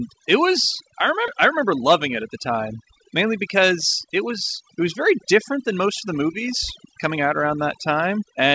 it was I remember I remember loving it at the time mainly because it was it was very different than most of the movies coming out around that time and